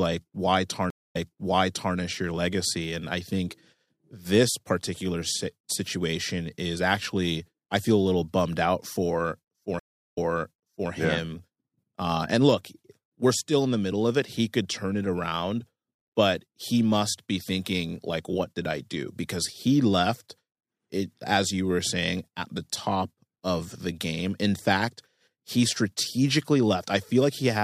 Like, why tarnish your legacy? And I think this particular si- situation is actually, I feel a little bummed out for for him. Yeah. Uh, and look, we're still in the middle of it. He could turn it around, but he must be thinking like what did i do because he left it as you were saying at the top of the game in fact he strategically left i feel like he had